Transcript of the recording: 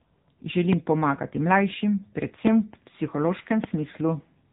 Želim pomagati mlajšim, predvsem v psihološkem smislu.